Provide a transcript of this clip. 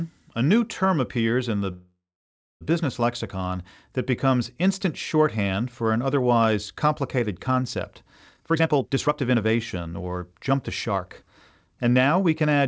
a new term appears in the business lexicon that becomes instant shorthand for an otherwise complicated concept. For example, disruptive innovation or jump the shark. And now we can add